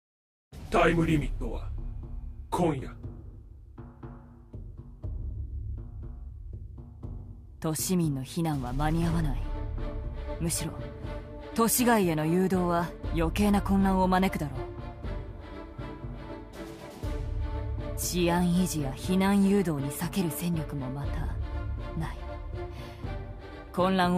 タイムリミットは、今夜。都市民の避難は間に合わないむしろ都市外への誘導は余計な混乱を招くだろう治安維持や避難誘導に避ける戦力もまたない混乱